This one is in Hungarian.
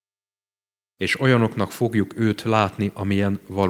hozzá, és olyanoknak fogjuk őt látni, amilyen